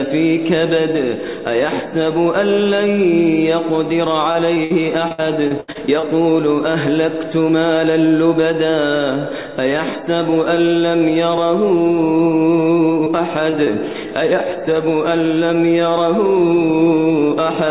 في كبد أيحسب أن لن يقدر عليه أحد يقول أهلكت مالا لبدا أيحسب أن لم يره أحد أيحسب أن لم يره